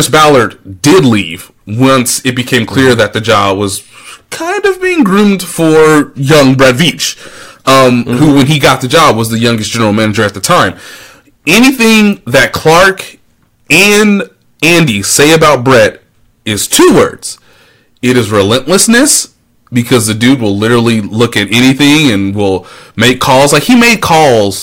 Ballard did leave once it became clear mm-hmm. that the job was kind of being groomed for young Brett Veach, um, mm-hmm. who, when he got the job, was the youngest general manager at the time. Anything that Clark and Andy say about Brett is two words. It is relentlessness because the dude will literally look at anything and will make calls. Like he made calls.